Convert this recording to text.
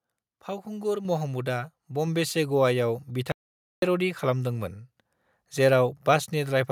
फावखुंगुर महमूदआ "बम्बे से गवा"याव बिथांनि पैर'डी खालामदोंमोन, जेराव बासनि ड्राइभार